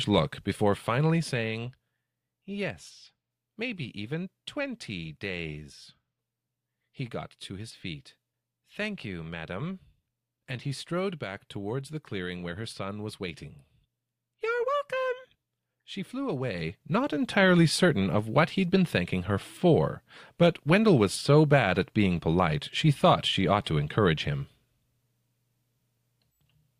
look before finally saying, Yes, maybe even twenty days. He got to his feet. Thank you, madam. And he strode back towards the clearing where her son was waiting. You're welcome! She flew away, not entirely certain of what he'd been thanking her for, but Wendell was so bad at being polite she thought she ought to encourage him.